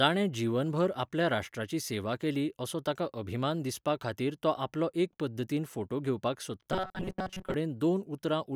जाणें जिवनभर आपल्या राष्ट्राची सेवा केली असो ताका अभिमान दिसपा खातीर तो आपलो एक पद्धतीन फोटो घेवपाक सोदता आनी ताचे कडेन दोन उतरां